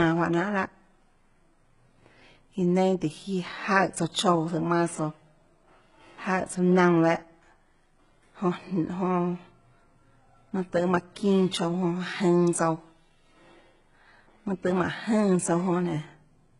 juáhã jnanà lahâ iã neinâ tùhå jiánã jaøè tsouãchouã zøhå marzo jaøè tsouã naunã dehâ jonã jonã mønâ tøhê manã çinã chouã jonã jønå tsouã mønâ tøhê mánhå jùnã tsouã jonã nénå